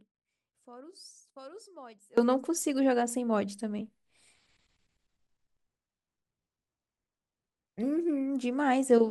eu não consigo jogar sem mod também. Uhum, demais, eu,